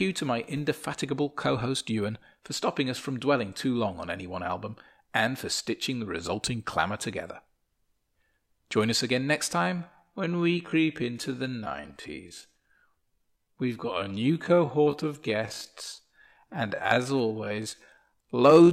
you to my indefatigable co host Ewan for stopping us from dwelling too long on any one album and for stitching the resulting clamour together. Join us again next time when we creep into the 90s. We've got a new cohort of guests, and as always, loads